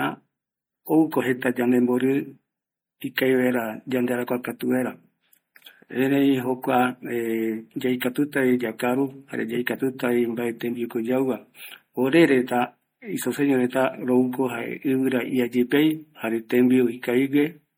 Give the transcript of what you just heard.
ouko yande mbori, ikavi vaera yandearakua, erei jokua yaikatutavi yakaru, jare yaikatu tavi mbae tembiuko yauva, orereta rouko ivira ia yepeei jare tembiu ikavigue,